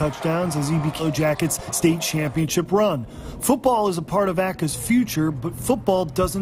touchdowns as he became Yellow Jackets state championship run. Football is a part of Aka's future, but football doesn't